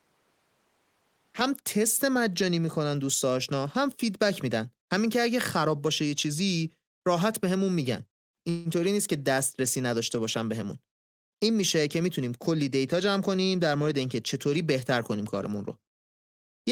هم تست مجانی میکنن دوست آشنا هم فیدبک میدن همین که اگه خراب باشه یه چیزی راحت بهمون به میگن اینطوری نیست که دسترسی نداشته باشن بهمون به این میشه که میتونیم کلی دیتا جمع کنیم در مورد اینکه چطوری بهتر کنیم کارمون رو